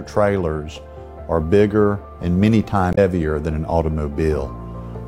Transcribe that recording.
trailers are bigger and many times heavier than an automobile.